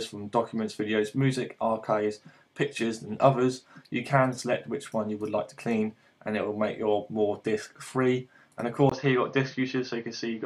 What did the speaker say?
from documents, videos, music, archives, pictures and others you can select which one you would like to clean and it will make your more disk free and of course here you've got disk usage so you can see you've